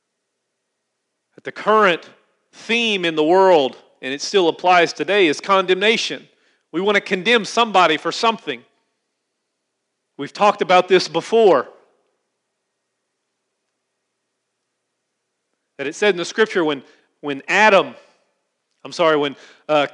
But the current theme in the world, and it still applies today, is condemnation. We want to condemn somebody for something. We've talked about this before. That it said in the scripture when, when Adam, I'm sorry, when uh,